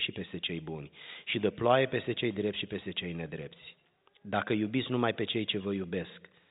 și peste cei buni, și dă ploaie peste cei drepți și peste cei nedrepți. Dacă iubiți numai pe cei ce vă iubesc,